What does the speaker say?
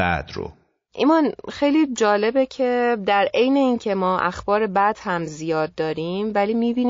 بعد رو ایمان خیلی جالبه که در عین اینکه ما اخبار بد هم زیاد داریم ولی میبینیم